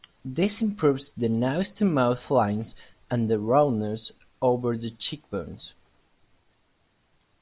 This improves the nose-to-mouth lines and the roundness over the cheekbones.